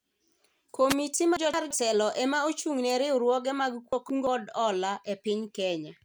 Komiti mar jotelo ema ochung'ne riwruoge mag kungo kod hola e piny Kenya